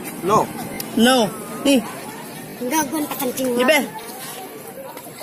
Ya, eh, no. No. Nih.